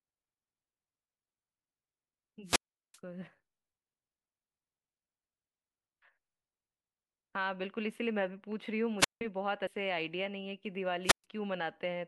बिल्कुल हाँ बिल्कुल इसीलिए मैं भी पूछ रही हूँ मुझे भी बहुत से आइडिया नहीं है कि दिवाली क्यों मनाते हैं